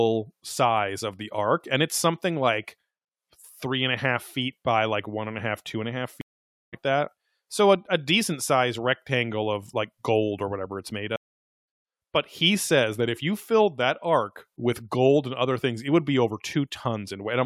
size of the ark, and it's something like three and a half feet by like one and a half, two and a half feet, like that. So a, a decent size rectangle of like gold or whatever it's made But he says that if you filled that ark with gold and other things, it would be over two tons in weight. And I'm